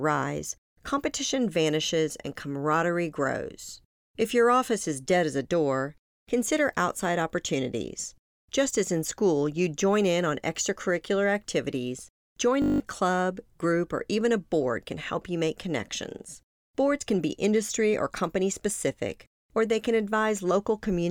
rise, competition vanishes and camaraderie grows. If your office is dead as a door, consider outside opportunities. Just as in school, you join in on extracurricular activities, joining club, group, or even a board can help you make connections. Boards can be industry or company specific, or they can advise local community